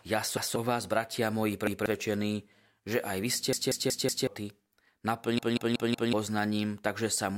Ja som o vás, bratia moji, presvedčený, že aj vy ste plní dobroty, naplnení všetkým poznaním, takže sa